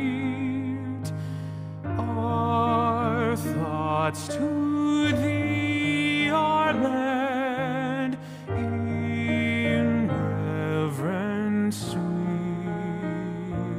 eat. Our thoughts to thee Our land, in sweet.